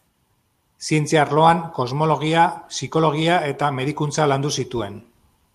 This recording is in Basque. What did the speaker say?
Zientzia arloan, kosmologia, psikologia eta medikuntza landu zituen.